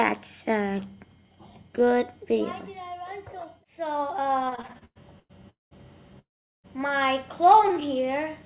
Yeah, it's a good video. So, so uh, my clone here